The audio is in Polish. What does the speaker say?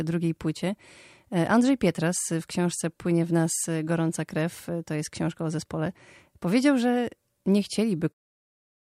drugiej płycie. Andrzej Pietras w książce Płynie w nas gorąca krew, to jest książka o zespole, powiedział, że nie chcieliby kolejna płyta Bajmu